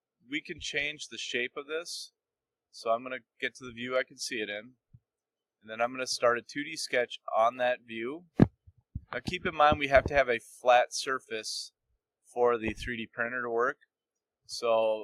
we can change the shape of this, so I'm going to get to the view I can see it in, and then I'm going to start a 2D sketch on that view. Now keep in mind we have to have a flat surface for the 3D printer to work, so